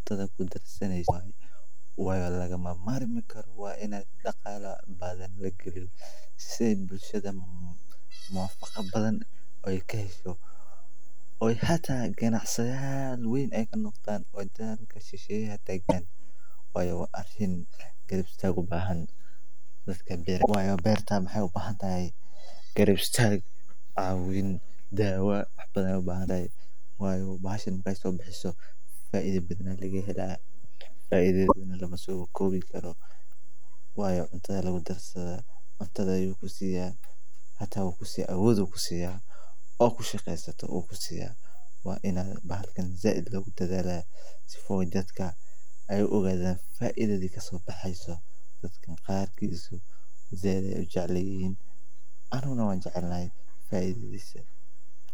cuntadha kudarsaneysid waye wayo lagamarmarmi karo waa ina daqala aan lagaliin si ay bulshada nafaqo badan ay kahesho oo hata ganacsiyahan weyn ay kanaqdana wadiyaha kala shahsheqay haday geyaan wayo waa arin garab istaag u bahaan dadka beeralayda wayo beerta maxay u bahantahy garab istag, cawin, dawa badan ay ubahantahy wayo bahashan markay so bixiso faidha badan lagahela faidhadeet lamaso koobi karo wayo cuntada aya lagu darsadha, cuntada ayu kusiya hata ukusiya awood oo aad kushaqeysato kusiya waa in aad zaid laogodadhala sifa oo dadka oo ay u ogadhan faidadha kasobaxayso daadka qaar kisa zaid ay ujeclihiin ani waan jeclahay faidhadhisa.